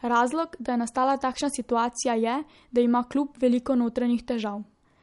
Razlog, da je nastala takšna situacija je, da ima klub veliko notranjih težav.